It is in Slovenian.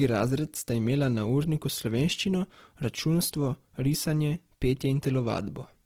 razred sta imela na urniku slovenščino, računstvo, risanje, petje in telovadbo.